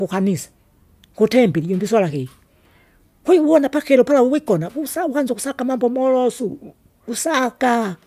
ukukanisa, kutembile ijundiswala kiki, kwiwona pakilo pala wigona wusa wukwanza amambo molosu, usaka,